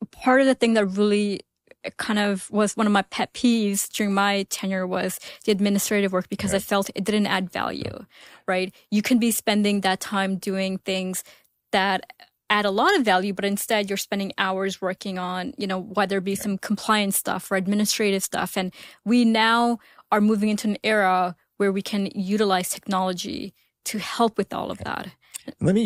part of the thing that really uh, kind of was one of my pet peeves during my tenure was the administrative work because right. I felt it didn't add value, right? You can be spending that time doing things that add a lot of value, but instead you're spending hours working on, you know, whether it be right. some compliance stuff or administrative stuff. And we now are moving into an era where we can utilize technology to help with all of that. Let me